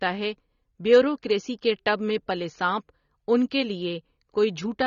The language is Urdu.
ھے بیوروکریسی کے ٹب میں پلے سانپ انکے لٸے کوٸی جھوٹا